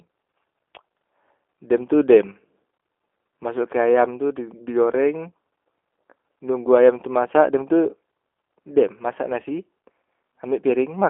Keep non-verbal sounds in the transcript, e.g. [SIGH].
[NOISE] dem tu dem, masokke ayam tu di digoreng, nunggu ayam tu masak dem tu dem, masak nasi ambek pereng